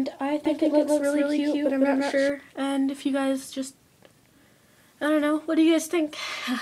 I think it looks really cute, but I'm not sure. And if you guys just, I don't know, what do you guys think?